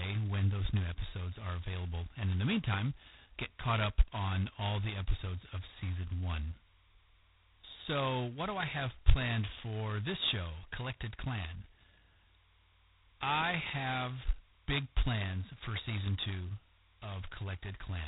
when those new episodes are available. And in the meantime, get caught up on all the episodes of season one. So, what do I have planned for this show, Collected Clan? I have big plans for season two of Collected Clan.